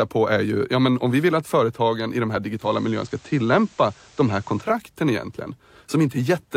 på är ju, ja men om vi vill att företagen i de här digitala miljön ska tillämpa de här kontrakten egentligen, som inte är jättelätta